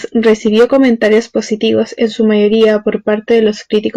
recibió comentarios positivos en su mayoría por parte de los críticos